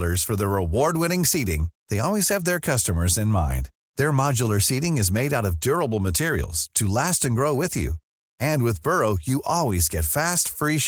colors for their award-winning seating, they always have their customers in mind. Their modular seating is made out of durable materials to last and grow with you. And with Burrow, you always get fast, free